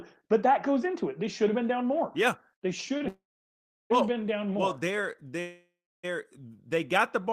but that goes into it. They should have been down more. Yeah. They should have well, been down more. Well, they're they're they got the